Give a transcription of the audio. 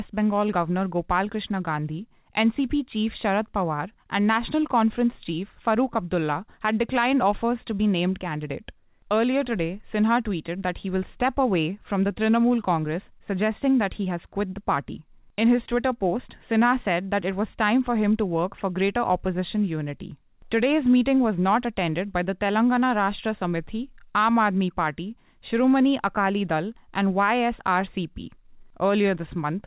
West Bengal Governor Gopal Krishna Gandhi, NCP Chief Sharad Pawar, and National Conference Chief Farooq Abdullah had declined offers to be named candidate. Earlier today, Sinha tweeted that he will step away from the Trinamool Congress, suggesting that he has quit the party. In his Twitter post, Sinha said that it was time for him to work for greater opposition unity. Today's meeting was not attended by the Telangana Rashtra Samiti, Aam Aadmi Party, Shiromani Akali Dal, and YSRCP. Earlier this month,